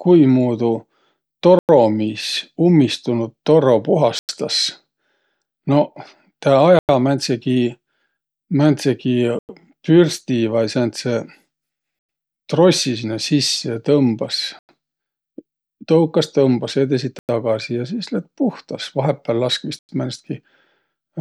kuimuudu toromiis ummistunut torro puhastas? Noq tä aja määntsegi, määntsegi pürsti vai sääntse trossi sinnäq sisse ja tõmbas. Toukas-tõmbas edesi-tagasi ja sis lätt puhtas. Vahepääl lask vaest määnestki